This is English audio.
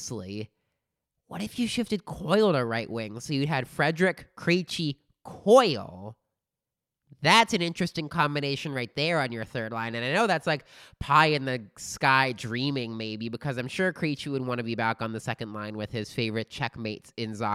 what if you shifted Coyle to right wing? So you had Frederic, Krejci, Coyle that's an interesting combination right there on your third line. And I know that's like pie in the sky dreaming, maybe, because I'm sure Krejci would want to be back on the second line with his favorite checkmates in